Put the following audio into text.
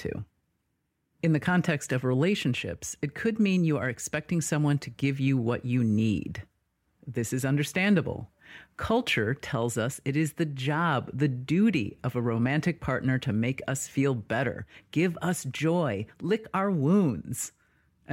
to. In the context of relationships, it could mean you are expecting someone to give you what you need. This is understandable. Culture tells us it is the job, the duty of a romantic partner to make us feel better, give us joy, lick our wounds.